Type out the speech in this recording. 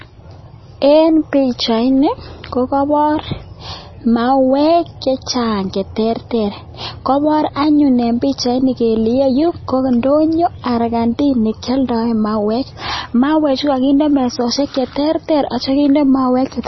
En bichait niton kokabar mauwek chechang cheterter kabar anyun en bichait kele iyeyu ko ndonyo anan kandin nekyaldae mauwek mauwek Chu kokakinde mesisiek cheterter akinde mauwek